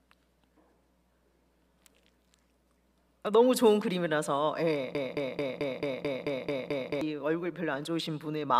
아, 너무 좋은 그림이라서 예. 이 얼굴 별로 안 좋으신 분의